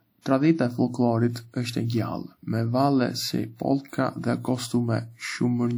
tradita e folklorit është e gjallë, me valle si polka dhe kostume